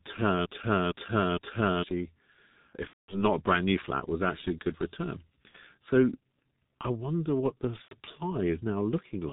actually, if not a brand new flat, was actually a good return. So I wonder what the supply is now looking